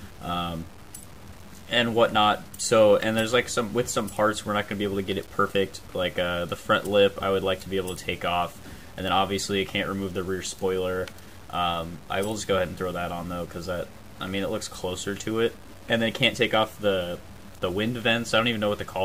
Um, and whatnot. So, and there's like some, with some parts, we're not going to be able to get it perfect. Like uh, the front lip, I would like to be able to take off. And then obviously I can't remove the rear spoiler. Um, I will just go ahead and throw that on though, because that, I mean, it looks closer to it. And then can't take off the, the wind vents. I don't even know what to call